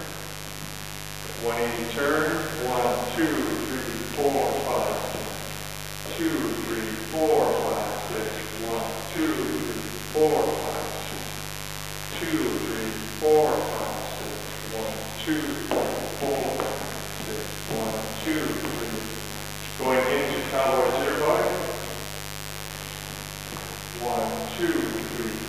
180 turn, one, two, three, four, five, six, two, three, four, five, six, one, two, three, four, five, six, two, three, four, five, six, one, two,